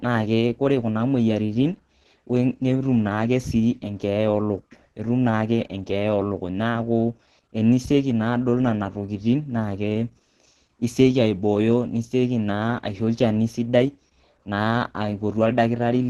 naa ke ore kuna moyiaritn netum naa ake sii enkeeya oolukuny, etum naake enkeeya oolukuny naaku tenisioki naa adol nena tokitin naa ke isioki aibooyo nisioki naa aisho olchani sidai naa aipotu oldaktari